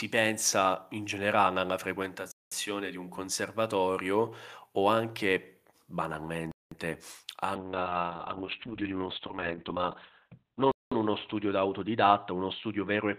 pensa in generale alla frequentazione di un conservatorio o anche banalmente alla, allo studio di uno strumento, ma non uno studio da autodidatta, uno studio vero e proprio, quindi